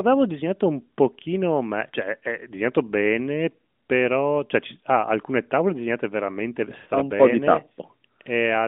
ricordavo disegnato un pochino, ma, cioè è disegnato bene, però cioè, ci, ah, alcune tavole disegnate veramente strabene. Un po' di tappo. E